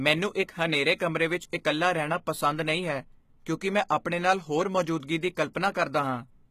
ਮੈਨੂੰ ਇੱਕ ਹਨੇਰੇ ਕਮਰੇ ਵਿੱਚ ਇਕੱਲਾ ਰਹਿਣਾ ਪਸੰਦ ਨਹੀਂ ਹੈ ਕਿਉਂਕਿ ਮੈਂ ਆਪਣੇ ਨਾਲ ਹੋਰ ਮੌਜੂਦਗੀ ਦੀ ਕਲਪਨਾ ਕਰਦਾ ਹਾਂ।